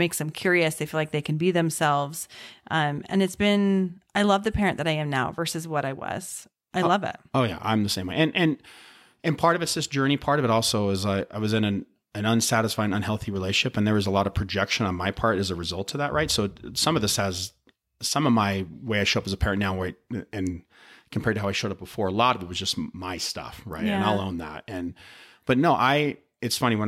makes them curious. They feel like they can be themselves. Um, and it's been, I love the parent that I am now versus what I was. I oh, love it. Oh yeah, I'm the same way. And and and part of it's this journey. Part of it also is I, I was in an an unsatisfying, unhealthy relationship, and there was a lot of projection on my part as a result of that. Right. So some of this has some of my way I show up as a parent now, right. and compared to how I showed up before, a lot of it was just my stuff, right? Yeah. And I'll own that. And but no, I it's funny when